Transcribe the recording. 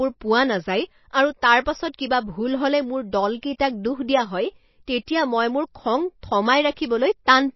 পোৱা নাযায় আৰু তাৰ পাছত কিবা ভুল হ'লে মোৰ দলকেইটাক দোষ দিয়া হয় তেতিয়া মই মোৰ খং থমাই ৰাখিবলৈ টান